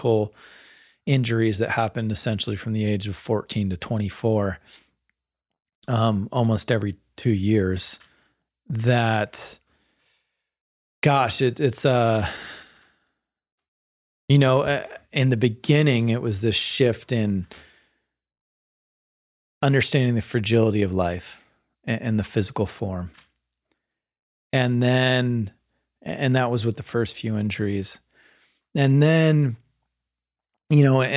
injuries that happened essentially from the age of 14 to 24, um, almost every two years. That, gosh, it, it's uh, you know, uh, in the beginning, it was this shift in understanding the fragility of life and, and the physical form, and then, and that was with the first few injuries, and then you know, and